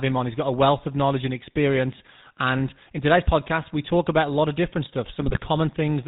him on. He's got a wealth of knowledge and experience. And in today's podcast, we talk about a lot of different stuff, some of the common things